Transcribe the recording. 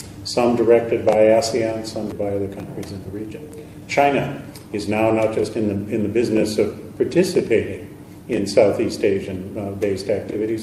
some directed by ASEAN, some by other countries in the region. China is now not just in the, in the business of participating in Southeast Asian uh, based activities,